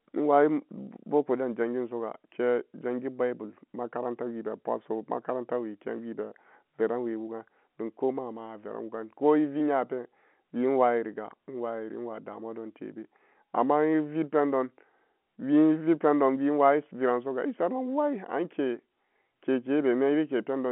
enwayi boko den jungin soga ke jangi bible makaranta webe pastor makaranawe keen webe veran we wugan dimka mama averan wugan ko evi nyabeen enwayiriga enwayiri enwa damuwa don tebe amma evi pendon wii envi pendon wii envipen don wii enwayi viransoga esaranan wai anke kekebe metike pendon